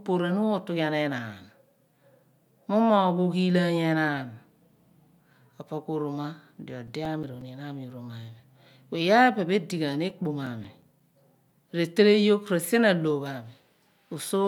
puur u tughian enaan, mo mogh oghi laanu enaan opo ku orom de odiami ro oniim ami uroma mi iya phe pepho edighani ekpomiamir eteleyok seen a loor pha